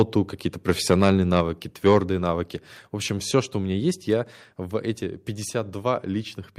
какие-то профессиональные навыки, твердые навыки. В общем, все, что у меня есть, я в эти 52 личных